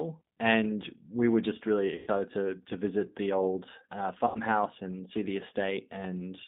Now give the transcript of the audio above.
and we were just really excited to to visit the old uh, farmhouse and see the estate and